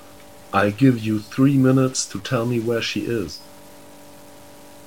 I'll give you three minutes to tell me where she is.